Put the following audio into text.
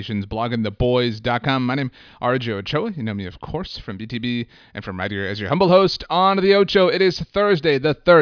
Nation's blogging and theboys.com. My name is RJ Ochoa. You know me, of course, from BTB and from right here as your humble host on The Ocho. It is Thursday, the third